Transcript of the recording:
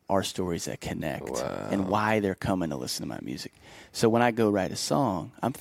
our stories that connect wow. and why they're coming to listen to my music. So when I go write a song, I'm